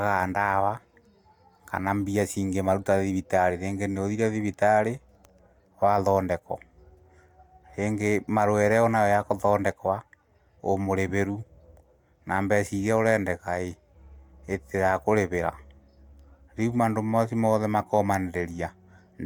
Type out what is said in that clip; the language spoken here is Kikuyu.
ndawa kana mbia cingĩmaruta thibitarĩ rĩngĩ nĩũthire thibitarĩ wathondeko ,rĩngĩ marũa ĩrĩa ũnamo ya kũthondekwa ũmũrĩvĩru, na mbeca iria ũrendekaĩĩ ĩtĩrakũrĩvĩra, rĩu maũndũ macio mothe makomenderia